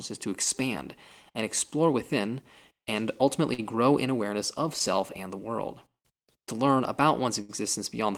to expand and explore within and ultimately grow in awareness of self and the world. To learn about one's existence beyond the